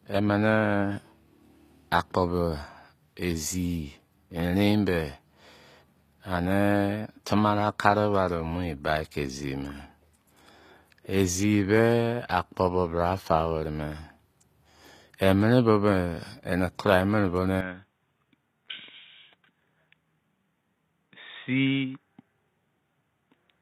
Emene akpo bo esi erein be ane tamara kare ware emu gba ke ezi me ezime akp bo maal fa were me emene bo me ene kurai bo ne